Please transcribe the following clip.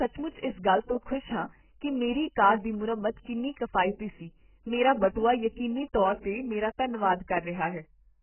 ਸੱਚਮੁੱਚ ਇਸ ਗੱਲ ਤੋਂ ਖੁਸ਼ ਹਾਂ ਕੀ ਮੇਰੀ ਕਾਰ ਦੀ ਮੁਰੰਮਤ ਕਿੰਨੀ ਕਿਫਾਇਤੀ ਸੀ, ਮੇਰਾ ਬਟੂਆ ਯਕੀਨੀ ਤੌਰ 'ਤੇ ਮੇਰਾ ਧੰਨਵਾਦ ਕਰ ਰਿਹਾ ਹੈ!